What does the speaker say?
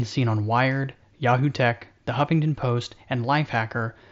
seen on Wired, Yahoo Tech, The Huffington Post, and Lifehacker,